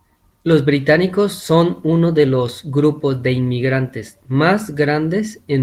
Los británicos son uno de los grupos de inmigrantes más grandes en